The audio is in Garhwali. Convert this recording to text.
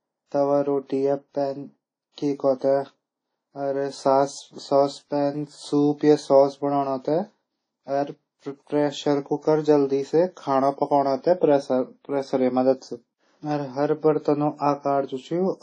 तवा रोटी पैन। और केको थै सॉस पैन। सॉस बणाणो थै। प्रेसर कुकुर खांणू बणाणो थै। हर बर्तन आकार